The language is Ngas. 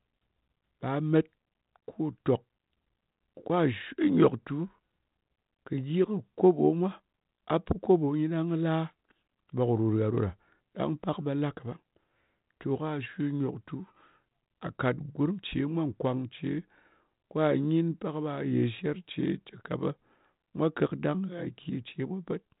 Ɓa met kù tòk, kwa shwe nyòktu kɨ gyi kɨ koɓo mwa. A pi koɓo ko kɨ la, ɓe kɨ ròt gha ɗo ɗa. Ɗang pak ɓe la ka ɓang. To kwa shwe nyòktu. A kàt gurm mwa nkwang ce, kwa nyin, pak ɓa yè sher ce, ka ɓe mwa kɨk dang gha ki ce mwa pet.